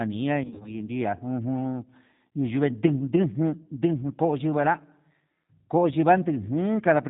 nani ni ihón ko ita ju jun yuventrin ndejen ndejen koyuvara koyimandin unka